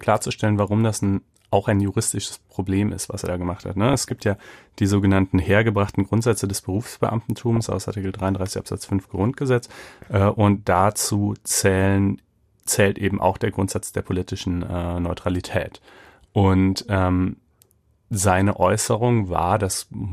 klarzustellen, warum das ein, auch ein juristisches Problem ist, was er da gemacht hat. Ne? Es gibt ja die sogenannten hergebrachten Grundsätze des Berufsbeamtentums aus Artikel 33 Absatz 5 Grundgesetz äh, und dazu zählen, zählt eben auch der Grundsatz der politischen äh, Neutralität. Und ähm, seine Äußerung war, das muss